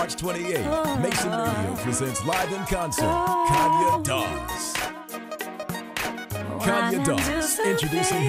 March 28th, Mason Radio presents live in concert Conya Doss. Conya Doss introducing